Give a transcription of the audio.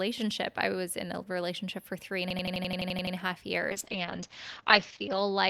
relationship. I was in a relationship for three and a half years, and I feel like I really.